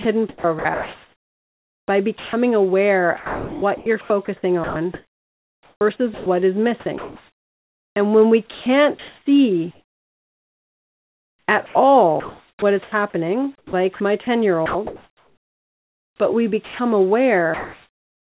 hidden progress by becoming aware of what you're focusing on versus what is missing. And when we can't see at all what is happening, like my 10 year old, but we become aware